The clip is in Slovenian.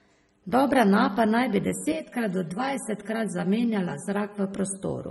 Dobra napa naj bi desetkrat do dvajsetkrat zamenjala zrak v prostoru.